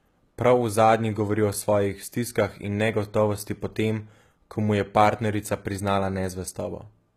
Prav v zadnji govori o svojih stiskah in negotovosti po tem, ko mu je partnerica priznala nezvestobo.